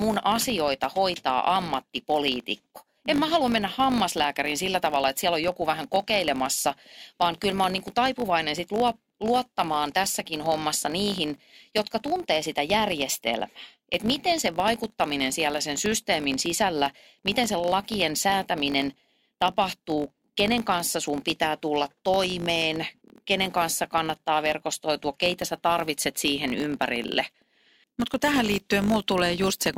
mun asioita hoitaa ammattipoliitikko. En mm. mä halua mennä hammaslääkäriin sillä tavalla, että siellä on joku vähän kokeilemassa, vaan kyllä mä oon niin kuin taipuvainen sit luo, luottamaan tässäkin hommassa niihin, jotka tuntee sitä järjestelmää. Että mm. miten se vaikuttaminen siellä sen systeemin sisällä, miten se lakien säätäminen tapahtuu, kenen kanssa sun pitää tulla toimeen, kenen kanssa kannattaa verkostoitua, keitä sä tarvitset siihen ympärille – mutta kun tähän liittyen mulla tulee just se, kun